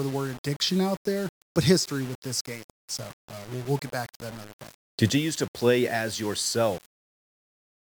the word addiction out there, but history with this game. So uh, we'll we'll get back to that another day. Did you used to play as yourself?